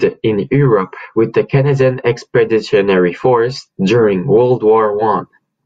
in Europe with the Canadian Expeditionary Force during World War One.